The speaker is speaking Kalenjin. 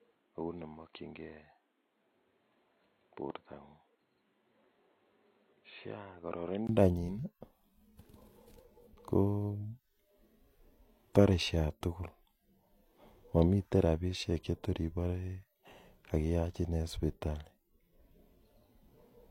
kou nemokyin gee borto ngung sha kokararindonyin kotore sha tugul komiten tuguk chetogor ibore kakiyachin rapisiek alaktugul en sipitali